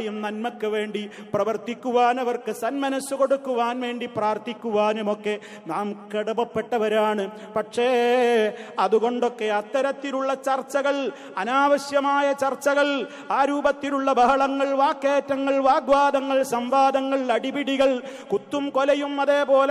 നന്മക്ക് വേണ്ടി പ്രവർത്തിക്കുവാൻ അവർക്ക് സന്മനസ് കൊടുക്കുവാൻ വേണ്ടി പ്രാർത്ഥിക്കുവാനുമൊക്കെ നാം കടപ്പെട്ടവരാണ് പക്ഷേ അതുകൊണ്ടൊക്കെ അത്തരത്തിലുള്ള ചർച്ചകൾ അനാവശ്യമായ ചർച്ചകൾ ആ രൂപത്തിലുള്ള ബഹളങ്ങൾ വാക്കേറ്റങ്ങൾ വാഗ്വാദങ്ങൾ സംവാദങ്ങൾ അടിപിടികൾ കുത്തും കൊലയും അതേപോലെയുള്ള